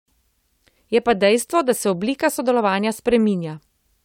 Je pa dejstvo, da se oblika sodelovanja spreminja.